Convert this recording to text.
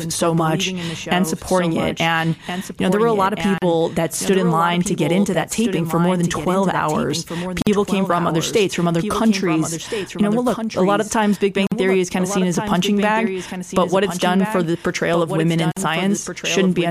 and for believing in the show so much and supporting it and you know there were a lot of people that stood in line to get into that taping for more than 12 hours people came from other states from other countries you know well look a lot of times big bang theory is kind of seen as a punching bag but what it's done for the portrayal of women in science shouldn't be